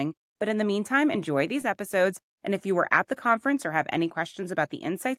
but in the meantime, enjoy these episodes. And if you were at the conference or have any questions about the insights